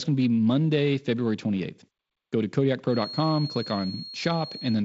going to be Monday, February 28th. Go to kodiakpro.com, click on shop, and then